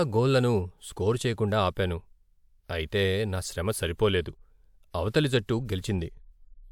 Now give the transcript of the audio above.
గోల్లను score చేయకుండా ఆపాను, అయితే నా శ్రమ సరిపోలేదు, అవతలి జట్టు గెలిచింది.